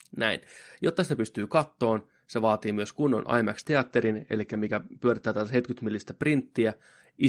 Näin. Jotta sitä pystyy kattoon, se vaatii myös kunnon IMAX-teatterin, eli mikä pyörittää tätä 70 millistä printtiä